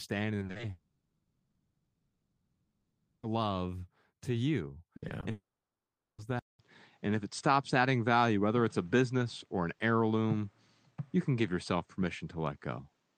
understanding they love to you. Yeah. And is that? And if it stops adding value, whether it's a business or an heirloom, you can give yourself permission to let go. Yeah.